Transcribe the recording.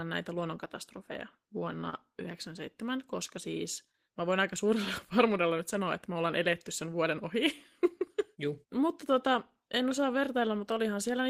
näitä luonnonkatastrofeja vuonna 1997, koska siis mä voin aika suurella varmuudella nyt sanoa, että me ollaan eletty sen vuoden ohi. Juu. mutta tota, en osaa vertailla, mutta olihan siellä